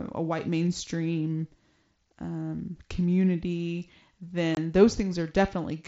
a white mainstream um, community, then those things are definitely